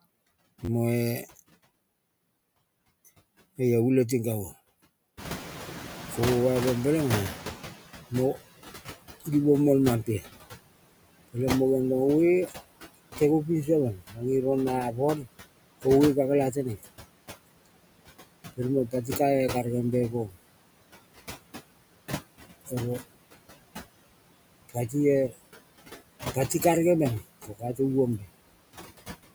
moe oia ule ting kava. Ko mo bai pang pelenga mo givong mol mampea, peleng mo geviong rong vei tengo pinso meng mange rong na apone ko ngonge ka ngelateneng. Pelmang pati kae kare gembe po, oro patie karege meng ko ka torambe.